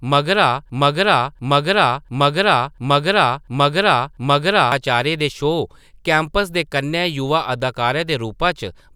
भट्टाचार्य दे show campus दे कन्नै युवा अदाकार दे रूपा च